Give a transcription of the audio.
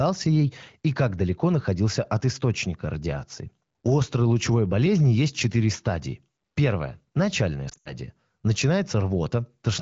ей и как далеко находился от источника радиации. У острой лучевой болезни есть четыре стадии. Первая – начальная стадия. Начинается рвота,